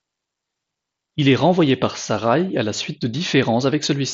Il est renvoyé par Sarrail à la suite de différends avec celui-ci.